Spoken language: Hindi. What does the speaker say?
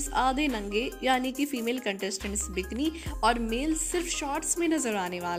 आधे नंगे यानी कि फीमेल कंटेस्टेंट्स बिकनी और मेल सिर्फ शॉर्ट्स में नजर आने